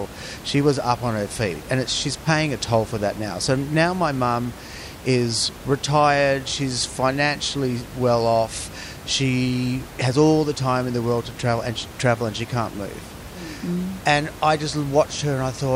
she was up on her feet and she's paying a toll for that now so now my mum is retired she's financially well off she has all the time in the world to travel and she, travel and she can't move mm-hmm. and i just watched her and i thought